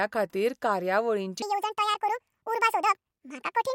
धड्याखातीर कार्यावळींची येवजण तयार करूंक उर्बा सोदप म्हाका कठीण